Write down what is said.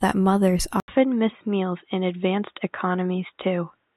that mothers often miss meals in advanced economies too.